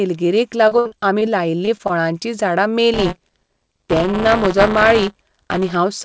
निलगीरींक लागूनआमी लायिल्लीं फळांचीं झाडां मेलीं तेन्ना म्हजो माळी आनी हांव